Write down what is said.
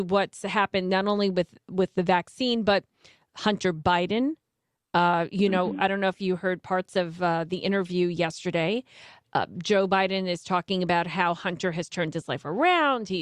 what's happened, not only with with the vaccine, but Hunter Biden uh, you know, mm-hmm. I don't know if you heard parts of uh, the interview yesterday. Uh, Joe Biden is talking about how Hunter has turned his life around. He's